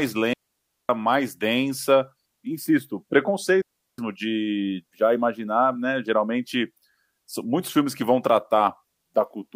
lenta, mais densa. Insisto, preconceito mesmo de já imaginar, né? Geralmente, muitos filmes que vão tratar da cultura